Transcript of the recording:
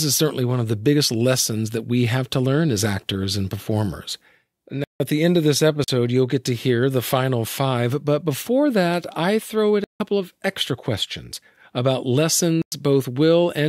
is certainly one of the biggest lessons that we have to learn as actors and performers. Now, at the end of this episode, you'll get to hear the final five, but before that, I throw in couple of extra questions about lessons both Will and